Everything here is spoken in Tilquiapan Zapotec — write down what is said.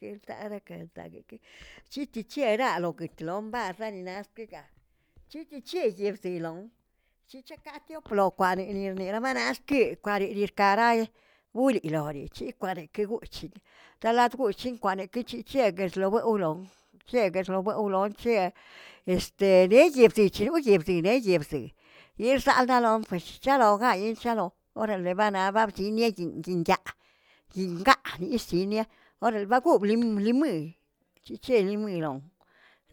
rarakaldeshill chikichieraꞌ loketlombarinarkiga, chikichierguilom, chicherkati plokwaninirnie namaꞌrarki kwarerirkaraꞌy wliꞌlori chirkwa rekegoolchii taladgoolchinkwaꞌneke chichiegueꞌzlobowroꞌo, chiegueꞌzlobowroꞌo chie este deyebteche wyebteneꞌyebze yixabldalon ps chalaogayi chalo'o, orale ba nab ba bdinie yin yinꞌ yaa yinꞌ gaꞌa, ni yischiniaꞌ oral ba gob lim limuen, chichel limuelaoꞌ